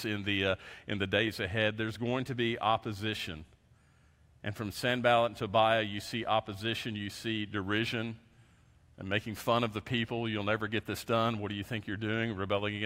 in the, uh, in the days ahead, there's going to be opposition. And from Sanballat and Tobiah, you see opposition, you see derision, and making fun of the people. You'll never get this done. What do you think you're doing? Rebelling